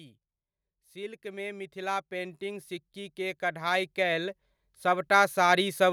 सिल्कमे Mithila painting सिक्कीके कढ़ाइ कयल सभटा साड़ीसभ